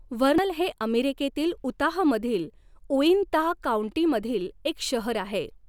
Vernal हे अमेरिकेतील उताहमधील उइंताह काउंटीमधील एक शहर आहे.